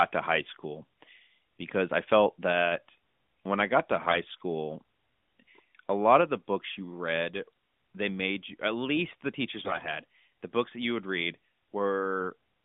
to high school because I felt that when I got to high school, a lot of the books you read, they made you, at least the teachers I had, the books that you would read were